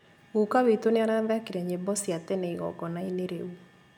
Guka witũ nĩarathakire nyĩmbo cia tene igongona-inĩ rĩu